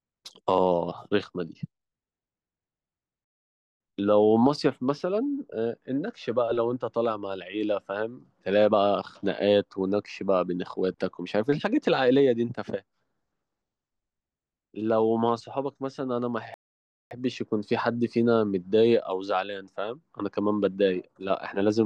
آه رخمة دي لو مصيف مثلا آه، النكش بقى لو أنت طالع مع العيلة فاهم تلاقي بقى خناقات ونكش بقى بين إخواتك ومش عارف إيه، الحاجات العائلية دي أنت فاهم لو مع صحابك مثلا انا ما احبش يكون في حد فينا متضايق او زعلان فاهم انا كمان بتضايق لا احنا لازم